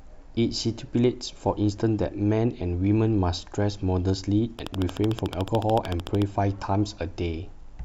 IT stipulates for instance that men and women must dress modestly and refrain from alcohol and pray five times A day